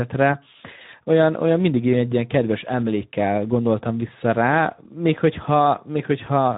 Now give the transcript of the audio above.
esetre olyan, olyan mindig egy ilyen kedves emlékkel gondoltam vissza rá, még hogyha, még hogyha